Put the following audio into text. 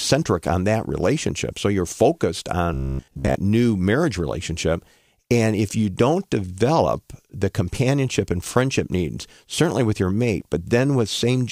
centric on that relationship. So you're focused on that new marriage relationship and if you don't develop the companionship and friendship needs, certainly with your mate, but then with same